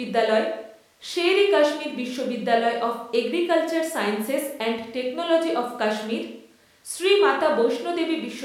বিশ্ববিদ্যালয়, শের ই কাশ্মীর বিশ্ববিদ্যালয় of agricultural sciences and technology of Kashmir, Shri Mata Vaishno Devi